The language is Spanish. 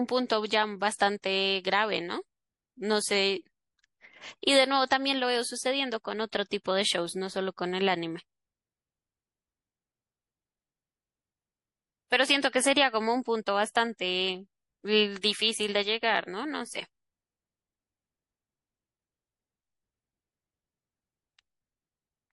punto ya bastante grave, ¿no? No sé. Y de nuevo también lo veo sucediendo con otro tipo de shows, no solo con el anime. Pero siento que sería como un punto bastante eh, difícil de llegar, ¿no? No sé.